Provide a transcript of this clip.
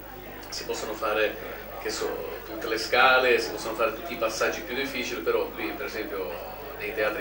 si possono fare che so, tutte le scale, si possono fare tutti i passaggi più difficili, però qui per esempio nei teatri